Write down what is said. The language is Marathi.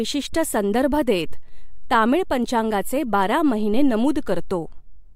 विशिष्ट संदर्भ देत, तामीळ पंचांगाचे बारा महिने नमूद करतो.